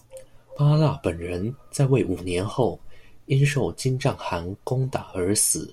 八剌本人在位五年后因受金帐汗攻打而死